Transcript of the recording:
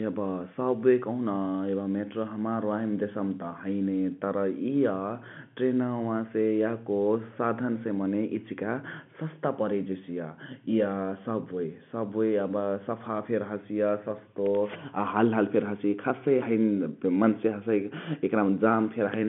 यब subway कहुन यब मेट्रो, हमार देशवाम‌ा त हैनो हैने तर इय ट्रेनवासे याको साधनसे मने इचिका सस्ता परे जेसिया इय सबवे । सब वे अब सफा फेरि हसिय, सस्तो, आ हालहाली फेरि हसिय । खासे हैने मन्से हसइ । यकरामा जाम फेरि हैन